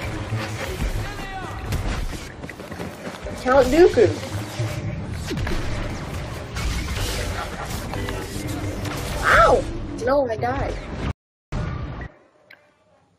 Count Dooku. Ow! No, I died.